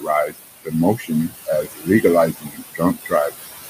characterised the motion as legalising drunk driving.